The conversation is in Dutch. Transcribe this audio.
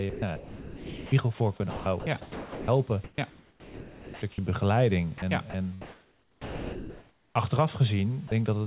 je, nou, eh, die een spiegel voor kunnen houden. Of die ook kunnen helpen in, in een stukje begeleiding. En, en achteraf gezien denk ik dat het